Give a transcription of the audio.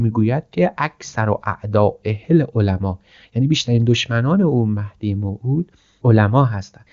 میگوید که اکثر و اعداء اهل علما یعنی بیشترین دشمنان او مهدی موعود علما هستند